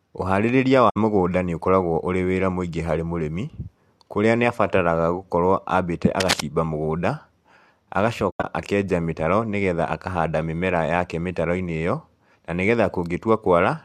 Ũharĩrĩria wa mũgũnda nĩ ũkoragwo ũrĩ wĩra mũingĩ harĩ mũrĩmi, kũrĩa nĩ abataraga gũkorũo ambĩĩte agacimba mũgũnda, agacoka akenja mĩtaro nĩ getha akahanda mĩmera yake mĩtaro-inĩ ĩyo, na nĩ getha kũngĩtua kwara